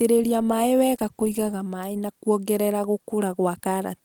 gũitĩrĩria maĩ wega kũigaga maĩ na kuongerera gũkũra gwa karati.